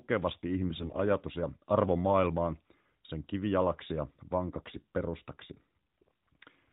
tukevasti ihmisen ajatus- ja arvomaailmaan sen kivijalaksi ja vankaksi perustaksi.